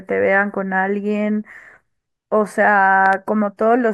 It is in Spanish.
te vean con alguien, o sea, como todos los